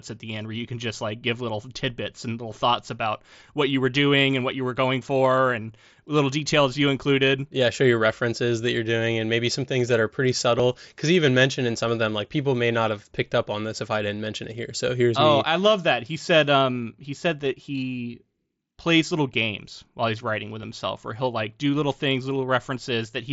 at the end where you can just like give little tidbits and little thoughts about what you were doing and what you were going for and little details you included. Yeah, show your references that you're doing and maybe some things that are pretty subtle because even mentioned in some of them like people may not have picked up on this if I didn't mention it here. So here's oh, me. I love that he said um he said that he plays little games while he's writing with himself, where he'll like do little things, little references that he